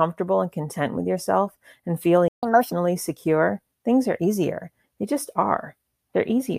comfortable and content with yourself and feel emotionally secure, things are easier. They just are. They're easier.